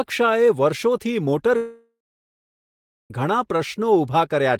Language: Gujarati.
સુરક્ષાએ વર્ષોથી મોટરગાડીઓની ઘણા પ્રશ્નો ઊભા કર્યા